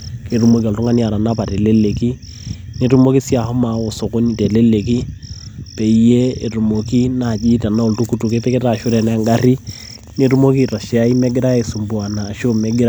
Ketumoki oltung'ani atanapa asioki, netumoki si ashomo aawa osokoni teleleki peyie etumoki naaji tanaa oltukutuk ipikita ashu tenaa egarri, netumoki aitoshea megirsi aisumbuana arashu migira